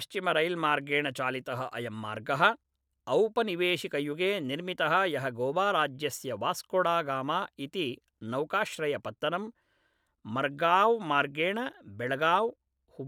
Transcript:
दक्षिणपश्चिमरैल्मार्गेण चालितः अयं मार्गः औपनिवेशिकयुगे निर्मितः यः गोवाराज्यस्य वास्कोडगामा इति नौकाश्रयपत्तनम् मर्गाव्मार्गेण बेळगाव्